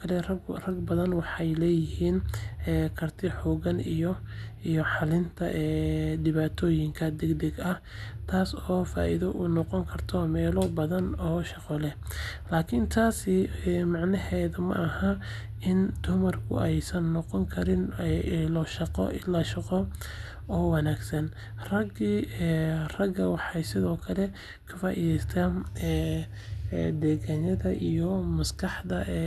kale, rag badan waxay leeyihiin karti hoggaan iyo xallinta dhibaatooyinka degdegga ah taasoo faa’iido u noqon karta meelo badan oo shaqo. Laakiin taasi macnaheedu ma aha in dumarku aysan noqon karin ilo shaqo oo wanaagsan. Ragga waxay sidoo kale ka faa’iideystaan degganaanta iyo maskaxda